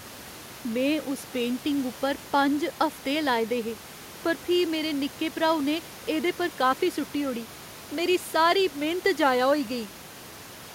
में उस पेंटिंग उप्पर पंज हफ्ते लाए दे हे पर फ्ही मेरे निक्के भ्राऊ ने एह्दे पर काफी सु'ट्टी ओड़ी। मेरी सारी मेह्नत जाया होई गेई।